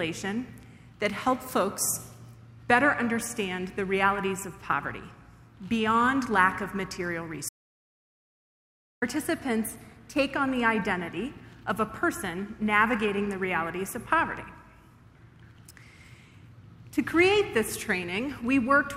simulation that helps folks better understand the realities of poverty beyond lack of material resources. Participants take on the identity of a person navigating the realities of poverty. To create this training, we worked